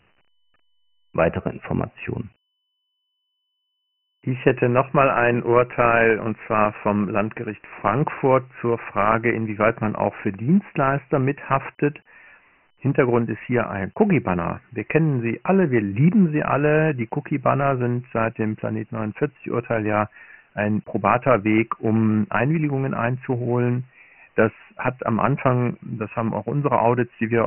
weitere Informationen. Ich hätte nochmal ein Urteil und zwar vom Landgericht Frankfurt zur Frage, inwieweit man auch für Dienstleister mithaftet. Hintergrund ist hier ein Cookie-Banner. Wir kennen sie alle, wir lieben sie alle. Die Cookie-Banner sind seit dem Planet 49-Urteil ja ein probater Weg, um Einwilligungen einzuholen. Das hat am Anfang, das haben auch unsere Audits, die wir